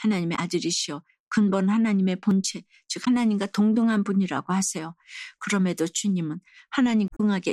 하나님의 아들이시요. 근본 하나님의 본체, 즉 하나님과 동등한 분이라고 하세요. 그럼에도 주님은 하나님과 동등하게